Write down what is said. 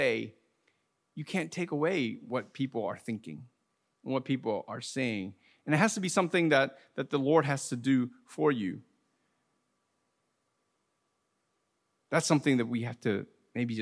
say, you can't take away what people are thinking and what people are saying. And it has to be something that, that the Lord has to do for you. That's something that we have to maybe